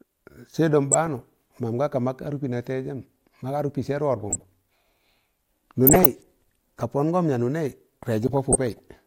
sa'ịdọm baanụ mam ga ka mọk adụk pị na taịzẹm, mọk arụk pị sẹr wọrpụm, nunẹị ka pọngọm ya?nunei rẹịzi pọ pụbẹị